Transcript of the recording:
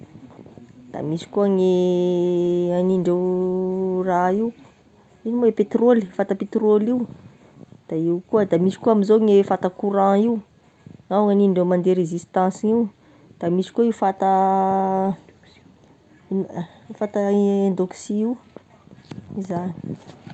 da misy koa gne hanindreo raha io, ino ma e petrôly, fata petrôly io, da io koa misy koa amzao gne fata courant ao hanindreo mandeha resistance io, de misy koa io fata fata indoksy io.